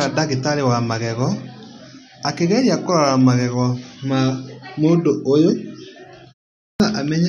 ndagitarĩ wa magego, akĩgeria kũrora magego ma mũndũ ũyũ, nĩgetha amenye